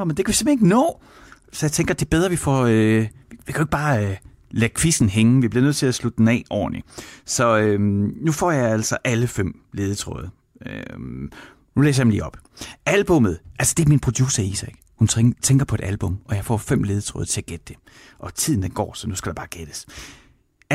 men det kan vi simpelthen ikke nå. Så jeg tænker, det er bedre, vi får... Øh, vi, vi kan jo ikke bare øh, lade quizzen hænge. Vi bliver nødt til at slutte den af ordentligt. Så øh, nu får jeg altså alle fem ledetråde. Øh, nu læser jeg dem lige op. Albummet, altså det er min producer Isak. Hun tænker på et album, og jeg får fem ledetråde til at gætte det. Og tiden den går, så nu skal der bare gættes.